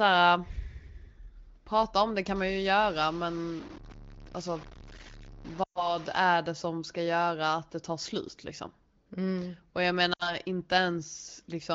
här, prata om det kan man ju göra men alltså vad är det som ska göra att det tar slut liksom? Mm. Och jag menar inte ens liksom